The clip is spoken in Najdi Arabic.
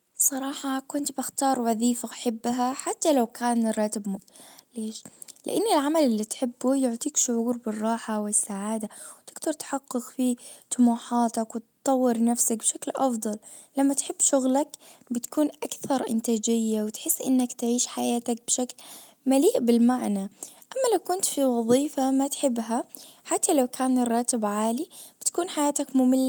بصراحة كنت بختار وظيفة احبها حتى لو كان الراتب ليش? لان العمل اللي تحبه يعطيك شعور بالراحة والسعادة تجدر تحقق في طموحاتك وتطور نفسك بشكل افضل لما تحب شغلك بتكون اكثر انتاجية وتحس انك تعيش حياتك بشكل مليء بالمعنى. اما لو كنت في وظيفة ما تحبها حتى لو كان الراتب عالي بتكون حياتك مملة